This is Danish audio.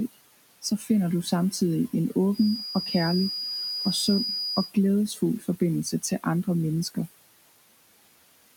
så finder du samtidig en åben og kærlig og sund og glædesfuld forbindelse til andre mennesker.